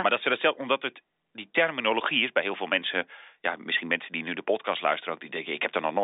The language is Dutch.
Maar dat ze dat zelf, omdat het die terminologie is bij heel veel mensen. Ja, misschien mensen die nu de podcast luisteren ook, die denken: ik heb er nog nooit